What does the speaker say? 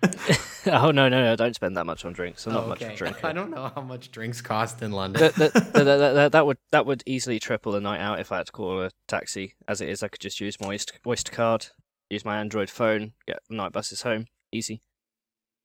oh no, no, no! Don't spend that much on drinks. I'm not okay. Oh, much of a drinker. I don't know how much drinks cost in London. that, that, that, that, would that would easily triple a night out if I had to call a taxi. As it is, I could just use my Oyster card, use my Android phone, get night buses home, easy.